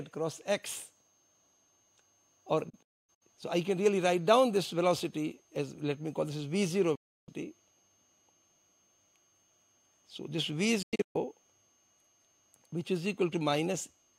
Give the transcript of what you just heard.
cross x or so I can really write down this velocity as let me call this is v0 velocity. So this v0 which is equal to minus